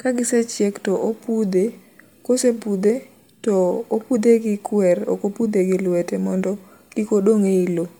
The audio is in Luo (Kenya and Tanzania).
Ka gisechiek to opudhe, kosepudhe, to opudhe gi kwer okopudhe gi lwete mondo kik odong' ei lo.